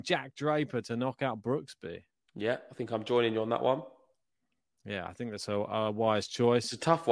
Jack Draper to knock out Brooksby. Yeah, I think I'm joining you on that one. Yeah, I think that's a, a wise choice. It's a tough